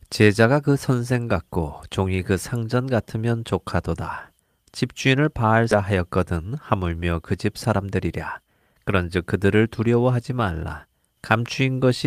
제자가 그 선생 같고 종이 그 상전 같으면 조카도다. 집주인을 바알세불이라 하였거든 하물며 그 집 사람들이랴. 그런즉 그들을 두려워하지 말라. 감추인 것이